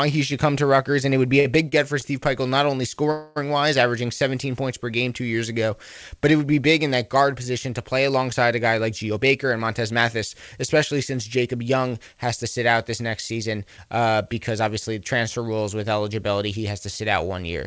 he should come to Rutgers, and it would be a big get for Steve Pikiell, not only scoring wise, averaging 17 points per game two years ago, but it would be big in that guard position to play alongside a guy like Geo Baker and Montez Mathis, especially since Jacob Young has to sit out this next season uh, because obviously transfer rules with eligibility, he has to sit out one year.